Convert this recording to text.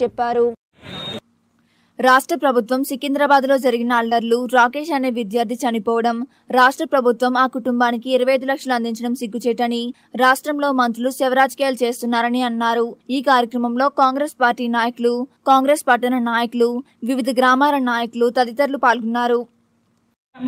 తెలియజెప్పారు రాష్ట్ర ప్రభుత్వం సికింద్రాబాద్లో జరిగిన అల్లర్లు రాకేష్ అనే విద్యార్థి చనిపోవడం రాష్ట్ర ప్రభుత్వం ఆ కుటుంబానికి ఇరవై ఐదు లక్షలు అందించడం సిగ్గుచేటని రాష్ట్రంలో మంత్రులు శివరాజకీయాలు చేస్తున్నారని అన్నారు ఈ కార్యక్రమంలో కాంగ్రెస్ పార్టీ నాయకులు కాంగ్రెస్ పట్టణ నాయకులు వివిధ గ్రామాల నాయకులు తదితరులు పాల్గొన్నారు